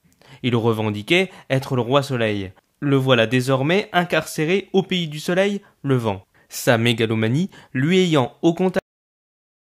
Il revendiquait être le roi soleil. Le voilà désormais incarcéré au pays du soleil, le vent sa mégalomanie lui ayant, au contact